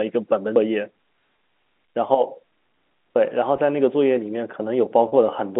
一个本本作业。然后对，然后在那个作业里面可能有包括了很